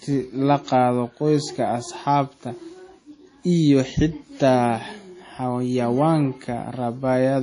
la qaado qoyska, asxaabta, iyo xitaa xayawaanka rabaayada